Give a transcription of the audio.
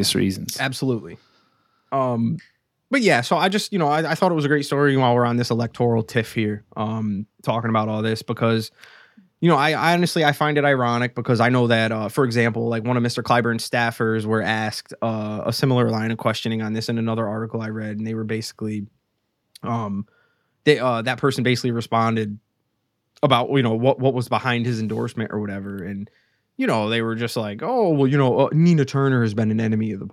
reasons. Absolutely. Um, but yeah, so I just, you know, I, I, thought it was a great story while we're on this electoral tiff here, um, talking about all this because, you know, I, I honestly I find it ironic because I know that, uh, for example, like one of Mr. Clyburn's staffers were asked uh, a similar line of questioning on this in another article I read, and they were basically, um, they uh, that person basically responded about you know what what was behind his endorsement or whatever, and you know, they were just like, oh, well, you know, uh, Nina Turner has been an enemy of the